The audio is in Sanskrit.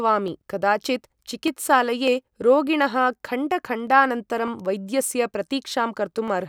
अनुभवामि कदाचित् चिकित्सालये रोगिणः खण्डखण्डानन्तरं वैद्यस्य प्रतिक्षां कर्तुम्